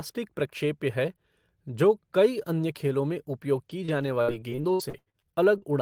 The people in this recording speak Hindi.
प्लास्टिक प्रक्षेप्य है जो कई अन्य खेलों में उपयोग की जाने वाली गेंदों से अलग